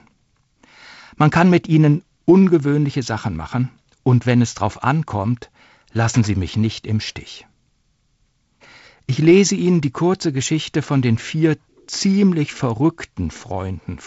Man kann mit ihnen ungewöhnliche Sachen machen, und wenn es drauf ankommt, lassen Sie mich nicht im Stich. Ich lese Ihnen die kurze Geschichte von den vier ziemlich verrückten Freunden